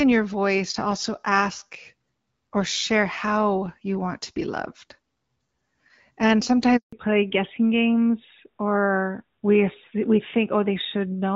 your voice to also ask or share how you want to be loved. And sometimes play guessing games or we we think oh they should know